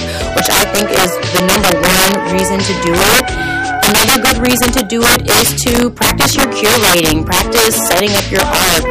which I think is the number number one reason to do it. Another good reason to do it is to practice your curating, practice setting up your art,